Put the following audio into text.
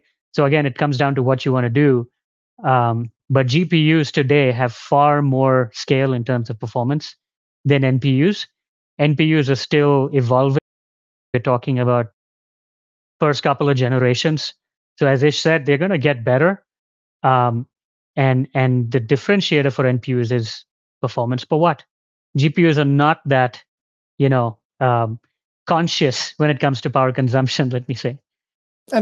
So again, it comes down to what you want to do. Um, but GPUs today have far more scale in terms of performance than NPUs. NPUs are still evolving. we're talking about first couple of generations. So as Ish said, they're going to get better. Um, and and the differentiator for NPUs is performance per watt. GPUs are not that, you know, um, conscious when it comes to power consumption. Let me say, and